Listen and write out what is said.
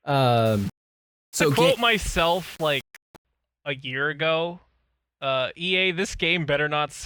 um. So to quote get... myself like a year ago, uh, EA, this game better not